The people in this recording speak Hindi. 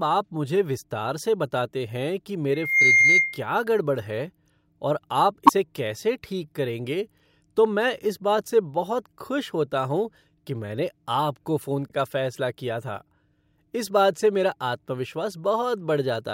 आप मुझे विस्तार से बताते हैं कि मेरे फ़्रिज में क्या गड़बड़ है और आप इसे कैसे ठीक करेंगे तो मैं इस बात से बहुत खुश होता हूँ कि मैंने आपको फ़ोन का फैसला किया था। इस बात से मेरा आत्मविश्वास बहुत बढ़ जाता